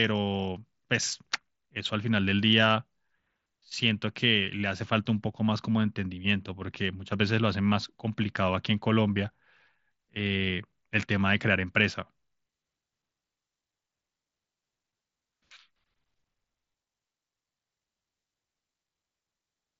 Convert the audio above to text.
pero pues eso al final del día siento que le hace falta un poco más como de entendimiento, porque muchas veces lo hacen más complicado aquí en Colombia eh, el tema de crear empresa.